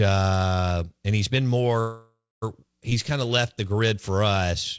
uh, and he's been more. He's kind of left the grid for us.